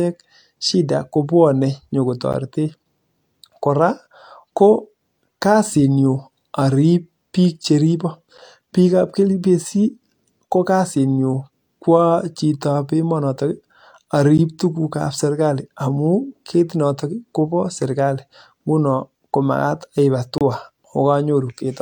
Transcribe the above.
koraa ko kasit nyuu arib biik cheriboo